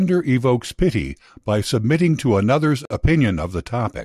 evokes pity by submitting to another's opinion on the topic.